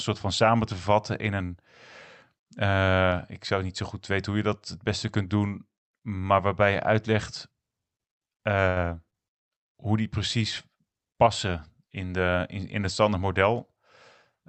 soort van samen te vatten in een. Eh, ik zou niet zo goed weten hoe je dat het beste kunt doen. Maar waarbij je uitlegt eh, hoe die precies passen in, de, in, in het standaard model.